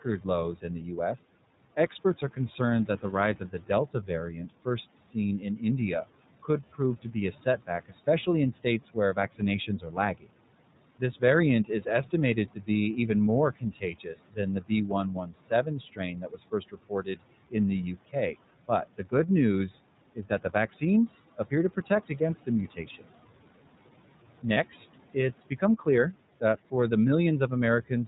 record lows in the U.S., Experts are concerned that the rise of the Delta variant, first seen in India, could prove to be a setback, especially in states where vaccinations are lagging. This variant is estimated to be even more contagious than the B117 strain that was first reported in the UK. But the good news is that the vaccines appear to protect against the mutation. Next, it's become clear that for the millions of Americans